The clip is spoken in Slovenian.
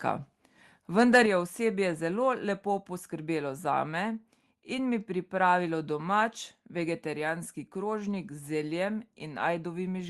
vendar je osebje zelo lepo poskrbelo zame in mi pripravilo domač vegetarijanski krožnik z zeljem in ajdovimi